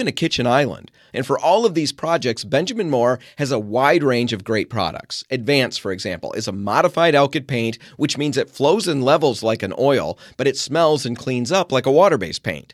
a kitchen island. And for all of these projects, Benjamin Moore has a wide range of great products. Advance, for example, is a modified alkyd paint, which means it flows and levels like an oil, but it smells and cleans up like a water based paint.